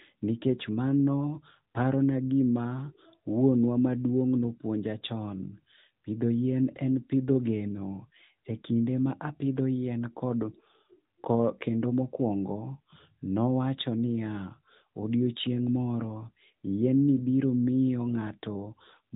nikech mano parona gima wuonwa maduong' nopuonja chon. Pidho yien en pidho geno. E kinde ma apidho yein kod ke kendo mokwongo, nowacho niya, "odiochieng' moro, yien ni biro mio ng'ato